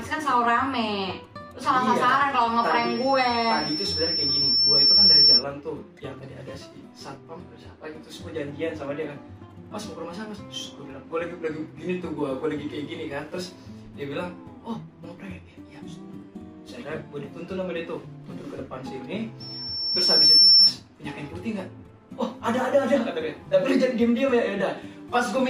kan sahur rame lu salah iya, sasaran kalau ngeprank gue tadi itu sebenarnya kayak gini gue itu kan dari jalan tuh yang tadi ada si satpam siapa itu semua janjian sama dia kan mas mau ke rumah saya mas gue bilang gue lagi lagi gini tuh gue gue lagi kayak gini kan terus dia bilang oh mau ngeprank eh, ya saya gue dituntun sama dia tuh tuntun ke depan sini terus habis itu mas punya kain putih nggak oh ada ada ada kata dia tapi lu jadi diem diem ya, ya udah pas gue